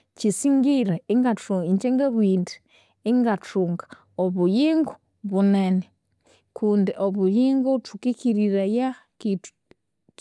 kyisingire ingathu inje ngabugha indi, ingathunga obuyingo bunene kundi obuyingo thukikiriraya, keghe thuki